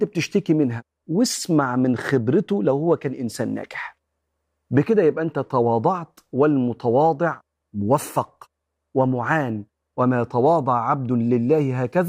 بتشتكي منها واسمع من خبرته لو هو كان انسان ناجح بكده يبقى انت تواضعت والمتواضع موفق ومعان وما تواضع عبد لله هكذا